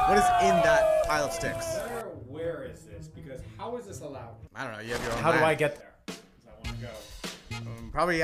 What is in that pile of sticks? Where is this? Because how is this allowed? I don't know. You have your own. How mind. do I get there? Because I want to go. Probably